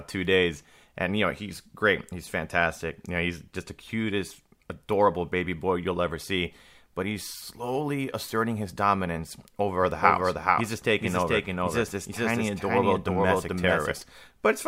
two days. And you know, he's great. He's fantastic. You know, he's just the cutest, adorable baby boy you'll ever see but he's slowly asserting his dominance over the house. He's just taking over. He's just this tiny, adorable domestic terrorist. But it's